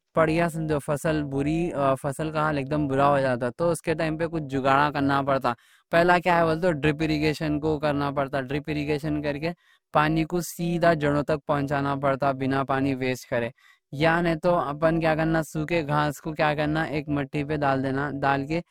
پڑیا سندو، فصل کا حال ایکدم برا ہو جاتا. تو اس کے ٹائم پہ کچھ جگاڑ کرنا پڑتا، پہلا کیا ہے بولتا. ڈرِپ ایریگیشن کرنا پڑتا، پانی کو سیدھا جڑوں تک پہنچانا پڑتا. بینا پانی ویسٹ کرے یا نہیں، اپن کیا کرنا? سوکی گھاس کو کیا کرنا، ایک مٹھی پہ ڈال دینا، ڈال کے